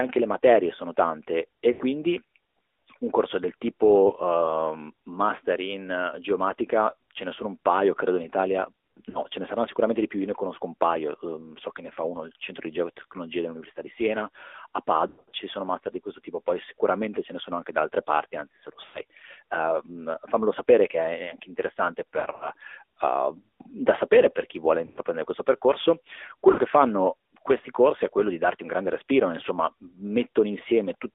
anche le materie sono tante e quindi un corso del tipo uh, master in geomatica, ce ne sono un paio, credo in Italia, no, ce ne saranno sicuramente di più, io ne conosco un paio, um, so che ne fa uno al Centro di Geotecnologia dell'Università di Siena, a Padova ci sono master di questo tipo, poi sicuramente ce ne sono anche da altre parti, anzi se lo sai uh, fammelo sapere che è anche interessante per, uh, da sapere per chi vuole questo percorso. Quello che fanno questi corsi è quello di darti un grande respiro, insomma mettono insieme tutti